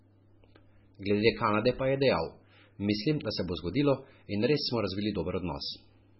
Glede Kanade pa je dejal: "Mislim, da se bo zgodilo in res smo razvili dober odnos.